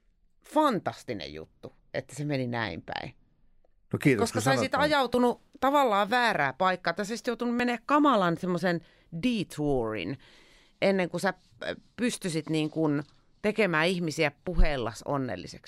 fantastinen juttu, että se meni näin päin. No kiitos, Koska sä olisit ajautunut tavallaan väärää paikkaa. Tässä olisi joutunut menee kamalan semmoisen detourin ennen kuin sä äh, pystyisit niin kuin tekemään ihmisiä puheellas onnelliseksi.